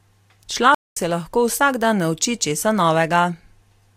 Človek se lahko vsak dan nauči česa novega.